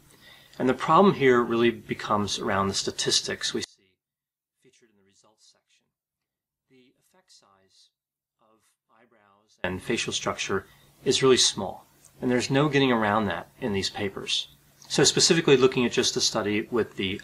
And the problem here really becomes around the statistics we see featured in the results section. The effect size of eyebrows and facial structure is really small, and there's no getting around that in these papers. So specifically looking at just the study with the